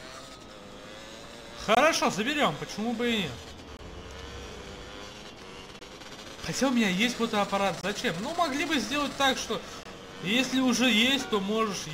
Хорошо, заберем, почему бы и нет. Хотя у меня есть фотоаппарат, зачем? Ну, могли бы сделать так, что если уже есть, то можешь